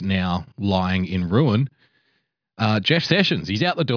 now lying in ruin, uh, Jeff Sessions, he's out the door.